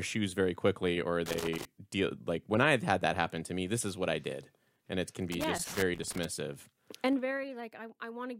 shoes very quickly or they deal like when I've had that happen to me, this is what I did. And it can be yes. just very dismissive. And very like I, I want to